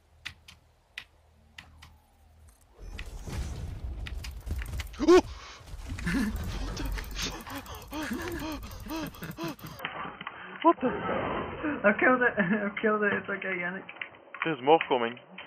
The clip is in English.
what the? I've killed it. I've killed it. It's okay, Janick. There's more coming.